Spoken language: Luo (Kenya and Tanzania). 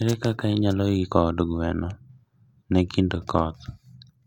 Ere kaka inyalo iko od gweno ne kinde koth?